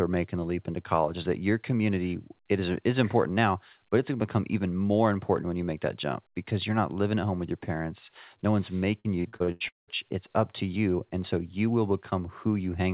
are making the leap into college is that your community it is is important now, but it's going to become even more important when you make that jump because you're not living at home with your parents. No one's making you go to church. It's up to you, and so you will become who you hang